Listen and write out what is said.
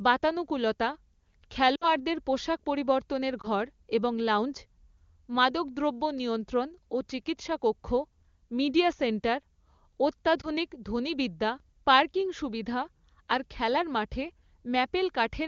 বাতানুকূলতা, খেলোয়াড়দের পোশাক পরিবর্তনের ঘর এবং লাউঞ্জ, মাদকদ্রব্য নিয়ন্ত্রণ ও চিকিৎসা কক্ষ, মিডিয়া সেন্টার, অত্যাধুনিক ধ্বনিবিদ্যা, পার্কিং সুবিধা আর খেলার মাঠে ম্যাপেল কাঠের